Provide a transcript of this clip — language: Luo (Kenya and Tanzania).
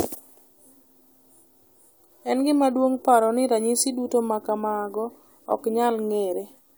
En gima duong’ paro ni ranyisi duto ma kamago ok nyal ng’ere.